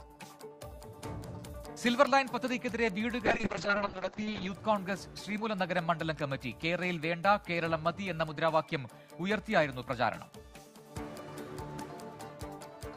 silver line പദ്ധതിക്കെതിരെ വീട് കയറി പ്രചാരണം നടത്തി യൂത്ത് കോൺഗ്രസ് ശ്രീമൂലം നഗരം മണ്ഡലം കമ്മിറ്റി കേരളയിൽ വേണ്ട കേരളം മതി എന്ന മുദ്രാവാക്യം ഉയർത്തിയായിരുന്നു പ്രചാരണം